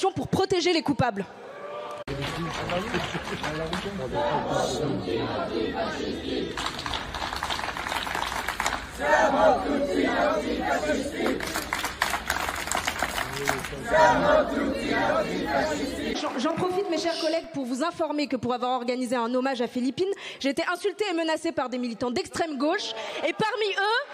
pour protéger les coupables. J'en profite, mes chers collègues, pour vous informer que pour avoir organisé un hommage à Philippines, j'ai été insultée et menacée par des militants d'extrême gauche et parmi eux,